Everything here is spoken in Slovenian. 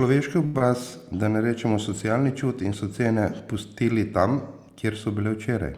človeški obraz, da ne rečemo socialni čut, in so cene pustili tam, kjer so bile včeraj.